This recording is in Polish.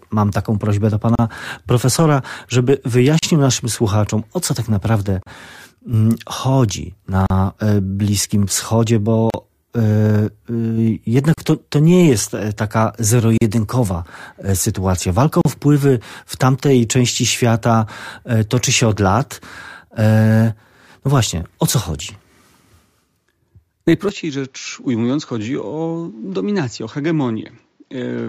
mam taką prośbę do pana profesora, żeby wyjaśnił naszym słuchaczom, o co tak naprawdę chodzi na Bliskim Wschodzie, bo Y, y, jednak to, to nie jest e, taka zero-jedynkowa e, sytuacja. Walka o wpływy w tamtej części świata e, toczy się od lat. No właśnie, o co chodzi? Najprościej rzecz ujmując, chodzi o dominację, o hegemonię.